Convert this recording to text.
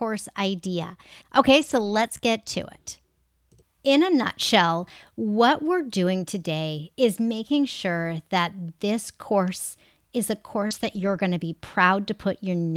course idea. Okay, so let's get to it. In a nutshell, what we're doing today is making sure that this course is a course that you're going to be proud to put your